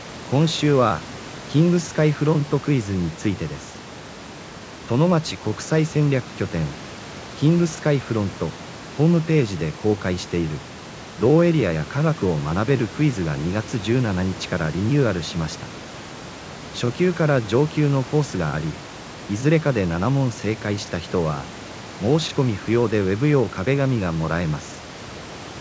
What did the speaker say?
今週は、キングスカイフロントクイズについてです。殿町国際戦略拠点、キングスカイフロント、ホームページで公開している、同エリアや科学を学べるクイズが2月17日からリニューアルしました。初級から上級のコースがあり、いずれかで7問正解した人は、申し込み不要で Web 用壁紙がもらえます。